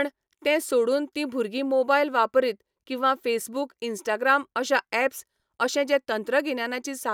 तें सोडून तीं भुरगीं मोबायल वापरीत किंवा फेसबुक इन्स्टाग्राम अश्या ऍप्स अशें जें तंत्रगिन्यानाची